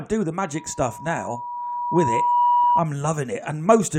do the magic stuff now with it, I'm loving it. And most of